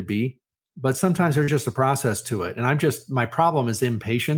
be. But sometimes there's just a process to it, and I'm just my problem is impatience